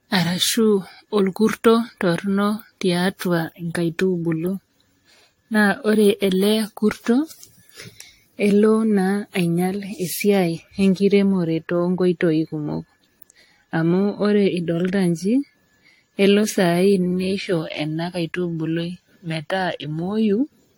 arashu orkurso torono tiatua inkaitubulu. Naa wore ele kurtso, elo naa ainyial esiai enkiremore toonkoitoi kumok. Amu wore idolta iji, elo saai nisho enakaitubului metaa emooi,